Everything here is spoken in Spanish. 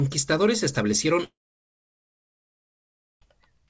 conquistadores establecieron